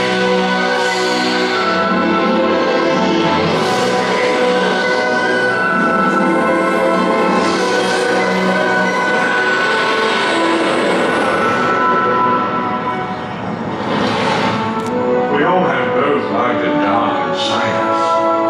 and down